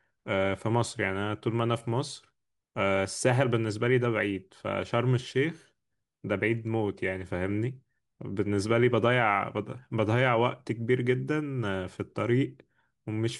آه، في مصر يعني أنا طول ما أنا في مصر آه، الساحل بالنسبة لي ده بعيد فشرم الشيخ ده بعيد موت يعني فاهمني بالنسبة لي بضيع بض- بضيع وقت كبير جدا آه، في الطريق ومش